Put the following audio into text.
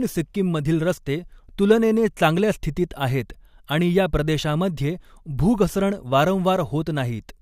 सिक्कीममधील रस्ते तुलनेने चांगल्या स्थितीत आहेत आणि या प्रदेशामध्ये भूघसरण वारंवार होत नाहीत.